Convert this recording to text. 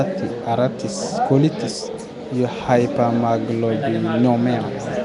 arthritis, colitis, iyo hypogammaglobulinema?